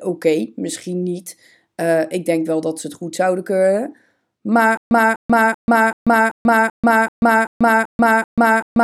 Oké, misschien niet. Eh, ik denk wel dat ze het goed zouden kunnen. Maar